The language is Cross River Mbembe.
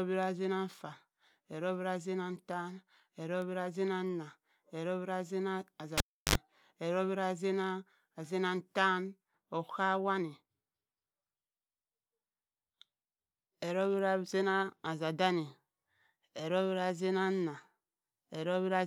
Erobh-okuma-nchenonnfa. Erobh-okuma-nchenotan. Erobh-okuma-nchenonna. Erobh-okuma-nchadane. Erobh-okuma-nchenontane osowanne. Erobh okuma-nchadane. Erobh-okuma-nchenon nna.